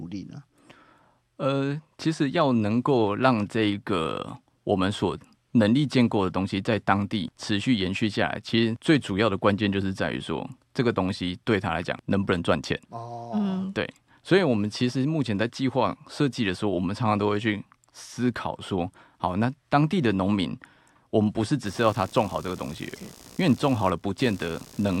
力呢？呃，其实要能够让这一个我们所能力建构的东西在当地持续延续下来，其实最主要的关键就是在于说，这个东西对他来讲能不能赚钱哦。对，所以，我们其实目前在计划设计的时候，我们常常都会去思考说，好，那当地的农民，我们不是只是要他种好这个东西。因为你种好了，不见得能